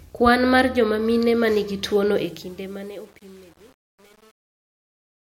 Kwan mar joma mine ma nigi tuwono e kinde ma ne opimnegi, ne ni e kind higini